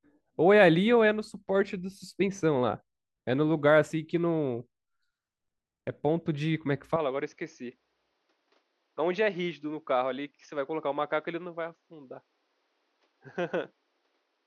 Ou é ali ou é no suporte da suspensão lá. É no lugar assim que não. É ponto de. Como é que fala? Agora eu esqueci. Onde é rígido no carro ali, que você vai colocar o macaco, ele não vai afundar.